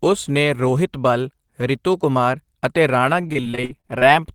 ਉਸ ਨੇ ਰੋਹਿਤ ਬਲ, ਰਿਤੂ ਕੁਮਾਰ ਅਤੇ ਰਾਣਾ ਗਿੱਲ ਲਈ ਰੈਂਪ